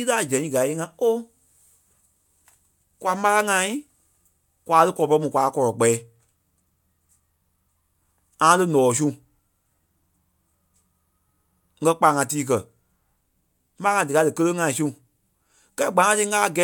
lâai zɛŋ nyíi gáa íyee ŋái Ó! Kwa ɓarâa ŋai kwâa lí kɔlɔ pɛrɛ mu kwâa kɔlɔ kpɛ̀ɛ ŋâa lí ǹɔɔi su ŋ́gɛ kpalâŋ ŋá tii kɛ̀ ɓarâa ŋai díkaa dí kéleŋ ŋai su kɛ́lɛ, gbalâŋ ŋá tiî ŋ́gaa